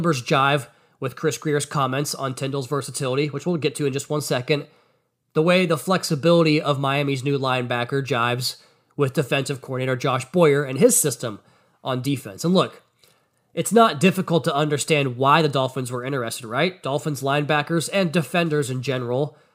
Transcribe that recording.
numbers jive with Chris Grier's comments on Tindall's versatility, which we'll get to in just one second the way the flexibility of Miami's new linebacker jives with defensive coordinator Josh Boyer and his system on defense. And look, it's not difficult to understand why the Dolphins were interested, right? Dolphins linebackers and defenders in general